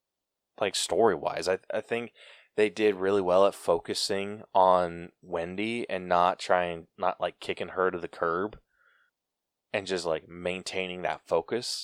Like story wise, I I think they did really well at focusing on Wendy and not trying not like kicking her to the curb and just like maintaining that focus